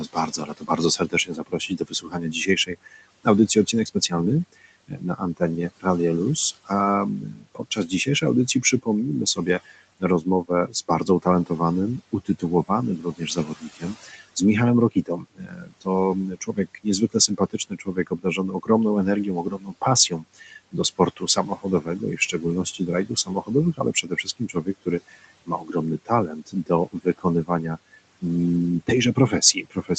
Was bardzo, ale to bardzo serdecznie zaprosić do wysłuchania dzisiejszej audycji, odcinek specjalny e, na antenie Radio Luz. A e, podczas dzisiejszej audycji przypomnimy sobie rozmowę z bardzo utalentowanym, utytułowanym również zawodnikiem, z Michałem Rokitą. E, to człowiek niezwykle sympatyczny, człowiek obdarzony ogromną energią, ogromną pasją do sportu samochodowego i w szczególności do rajdów samochodowych, ale przede wszystkim człowiek, który ma ogromny talent do wykonywania Mm, tejże profesji, profesji